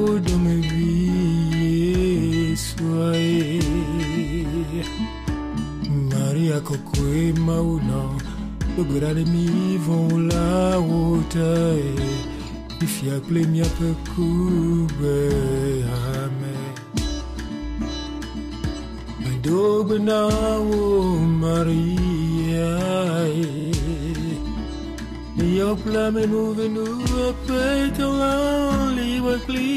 wo dome vie Kiswahili. Maria kokwe eh. mauna lograle mi von la wotae ifiakle mi apekube ame Dogbe na wo Maria Yo plame nu venu pe to la liwa